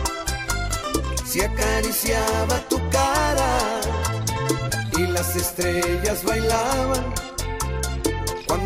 se acariciaba tu cara y las estrellas bailaban cuando